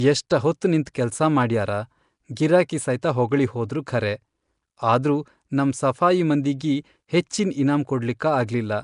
ಎಷ್ಟಹೊತ್ತ್ ನಿಂತ್ ಕೆಲ್ಸಾ ಮಾಡ್ಯಾರ, ಗಿರಾಕಿ ಸೈತ ಹೊಗಳಿಹೋದ್ರು ಖರೇ, ಆದ್ರೂ ನಮ್ ಸಫಾಯಿ ಮಂದಿಗಿ ಹೆಚ್ಚಿನ್ ಇನಾಮ್ ಕೊಡ್ಲಿಕ್ಕ ಆಗಿಲ್ಲ,